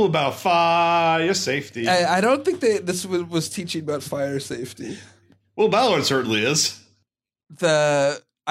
about fire safety. I, I don't think they, this was, was teaching about fire safety. Well, Ballard certainly is. The